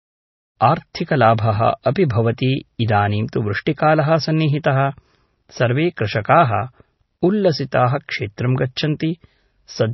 तदा आर्थिकलाभः अपि भवति इदानीं तु वृष्टिकालः सन्निहितः सर्वे कृषकाः उल्लसिताः क्षेत्रं गच्छन्ति